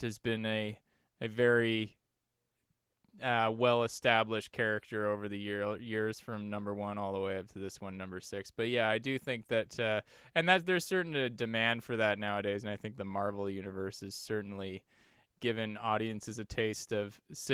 has been a a very uh, well established character over the year years from number one all the way up to this one number six. But yeah, I do think that uh, and that there's certain uh, demand for that nowadays, and I think the Marvel universe is certainly given audiences a taste of